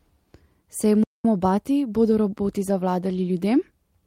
Se je moramo bati, bodo roboti zavladali ljudem?